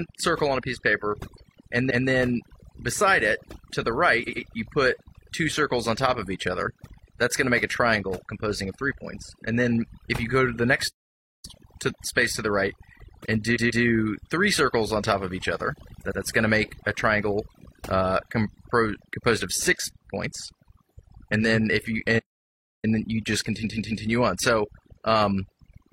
circle on a piece of paper, and then beside it, to the right, you put two circles on top of each other. That's going to make a triangle composing of three points. And then if you go to the next to space to the right and do three circles on top of each other, that's going to make a triangle uh, compro- composed of six points. And then if you and you just continue on. So um,